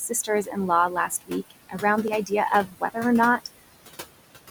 sisters in law last week around the idea of whether or not